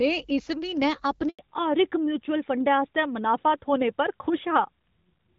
में इस म्हीनै अपने हर इक म्युचल फंडें आस्तै मनाफा थ्होने पर खुश हा।